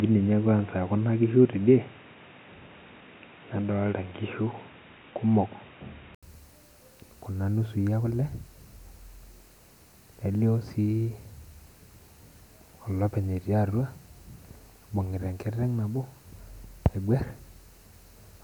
ekuna kishu teidie ,nadolita nkishu kumok Kuna nusui ekule ,nelio sii olopeny etii atua eibungita enkiteng nabo aigwar